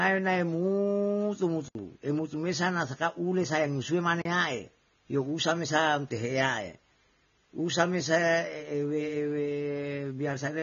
nae mutu mutu, emutu me sa nasakae ure sayam nusue mane ya'e, yousa me sayam teheyae, usa me se ewe ewe biar sire